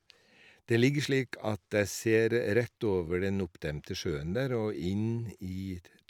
Det ligger slik at jeg ser rett over den oppdemte sjøen der og inn i t